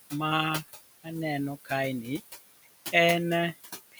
ma aneno kaeni, en